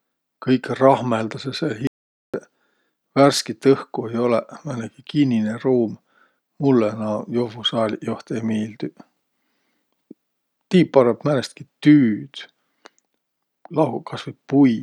kõik rahmõldasõq sääl, värskit õhku ei olõq, määnegi kinnine ruum. Mullõ naaq jovvusaaliq joht ei miildüq. Tiiq parõmb määnestki tüüd! Lahuq kasvai puid!